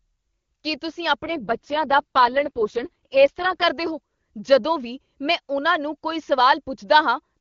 ਕੀ ਤੁਸੀਂ ਆਪਣੇ ਬੱਚਿਆਂ ਦਾ ਪਾਲਣ ਪੋਸ਼ਣ ਇਸ ਤਰ੍ਹਾਂ ਕਰਦੇ ਹੋ? ਜਦੋਂ ਵੀ ਮੈਂ ਉਨ੍ਹਾਂ ਨੂੰ ਕੋਈ ਸਵਾਲ ਪੁੱਛਦਾ ਹਾਂ